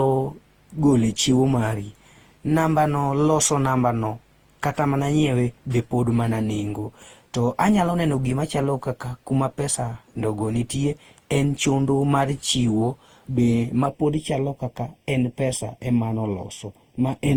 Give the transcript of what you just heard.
goloe chiwo mari. Nambano, loso nambano kata mana nyiewe be pod mana nengo. To anyalo neno gima chalo kaka kuma pesa logo nitie en chondo mar chiwo be mapod chalo kaka en pesa emano loso. Ma be